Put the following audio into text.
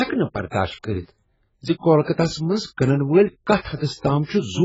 ہیٚکہٕ نہٕ برداشت کٔرتھ زِ کولکتہ ہس منٛز کٕنن وٲلۍ کتھ حدس تام چِھ